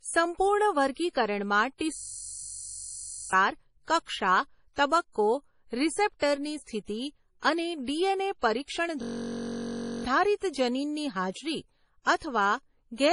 સંપૂર્ણ વર્ગીકરણમાં ટીસ્યુના પ્રકાર, કક્ષા, તબક્કો, રીસેપ્ટરની સ્થિતિ અને ડીએનએ પરીક્ષણ નિર્ધારિત જનીનની હાજરી અથવા